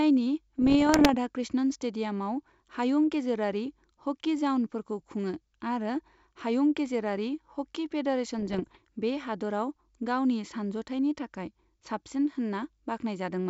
चेन्नाईनि मेयर राधाकृष्णन स्टेडियामआव हायुं गेजेरारि ह'कि जाउनफोरखौ खुङो आरो हायुं गेजेरारि ह'कि फेडारेशनजों बे हादोराव गावनि सानज'थाइनि थाखाय साबसिन होनना बाखनायजादोंमोन।